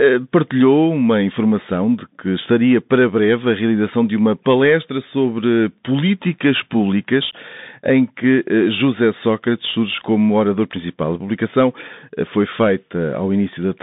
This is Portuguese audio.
partilhou uma informação de que estaria para breve a realização de uma palestra sobre políticas públicas em que José Sócrates surge como orador principal. A publicação foi feita ao início da